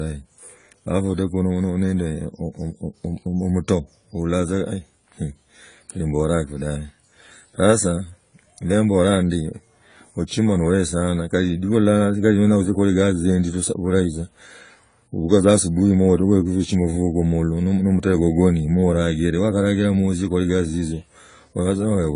bulahi halafu adekeku nende omuto johula tsa kali mbotaku dabe sasa nembolaa ndi ochima no o sana kali lidiku ilala otzie okolie tzigazi tzindu bulahi tza obuka tza asubuhi modekoko buchima bubwa no motere guguso ne norogiti wakaragila wakaragilla ne natsia okole gazi tzitzio onyolo tza noob